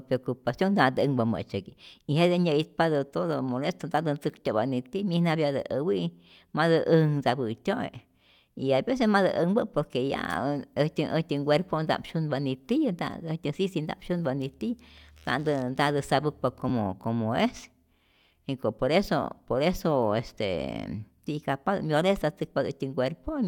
preocupación nta'ntä änhpa mä'tzyäki y jete nyä'itpatä todo molesto, ntatä ntzäktyo'pa nitiyä myijnapyatä äwi' matä änhtzapä'tyo'e' y aveces matä änhpä', por que yaää äjtyä äjtyä nkuerpo' nta'p syunpa nitiyä nta äjtyä sijsi nta'p syunpa nitiyä nta'ntä ntatä sapäkpa como como es, jiko' por eso por eso este ti'kajpatä, myolestatzäkpatä äjtyä nkuerpo'i